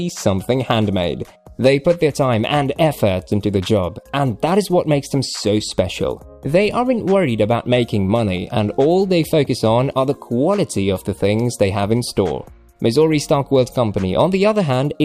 be something handmade. They put their time and effort into the job, and that is what makes them so special. They aren't worried about making money, and all they focus on are the quality of the things they have in store. Missouri Star Quilt Company, on the other hand,